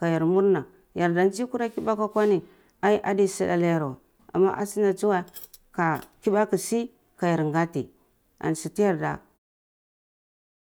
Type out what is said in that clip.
kayar murna murda nzai kura kibaku akwa ni ai aidi suda ana yar weh ana asuna tsu ka kibaku si ka yar ganti an su tiyar da murna akwa